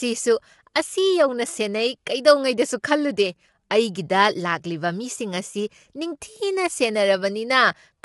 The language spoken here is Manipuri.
ꯑꯁꯤꯁꯨ ꯑꯁꯤ ꯌꯧꯅ ꯁꯦꯟꯅꯩ ꯀꯩꯗꯧꯉꯩꯗ ꯈꯪꯂꯨꯗꯦ! ꯑꯩꯒꯤꯗ ꯂꯥꯛꯂꯤꯕ ꯃꯤꯁꯤꯡ ꯑꯁꯤ ꯅꯤꯡꯊꯤꯅ ꯁꯦꯟꯅꯔꯤꯕꯅꯤ